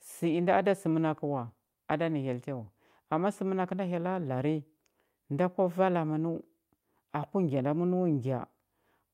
sə inda a da sə mənakə wa a da nə hyell cha wa ama sə mənakə nda hyella lari nda kwa vala mənəu aku ngya nda məno ngya